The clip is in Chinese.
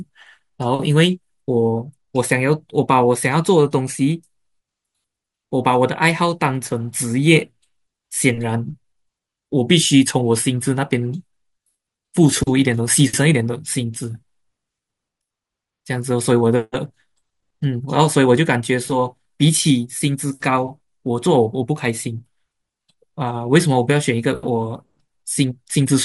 然后，因为我我想要，我把我想要做的东西，我把我的爱好当成职业，显然我必须从我薪资那边出一点东西，牺牲一点的薪资，这样子哦所以我的，嗯，然后所以我就感觉说，比起薪资高，我做我不开心。啊、为什么我不要选一个我薪薪资虽